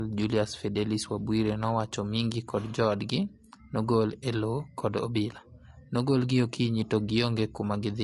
Julius Fedelis Wabwire nowacho mingi kod joodgi nogol e loo kod obila. Nogol gi okinyi to gionge kuma gidhie.